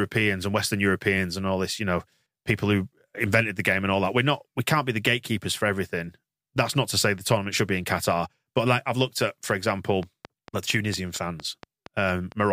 Europeans and Western Europeans and all this, you know, people who invented the game and all that, we're not, we can't be the gatekeepers for everything. That's not to say the tournament should be in Qatar, but like I've looked at, for example, the Tunisian fans, um, Moroccan